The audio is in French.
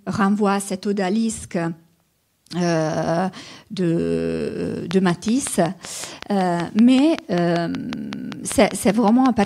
renvoie à cet odalisque de, de, Matisse. mais c'est vraiment à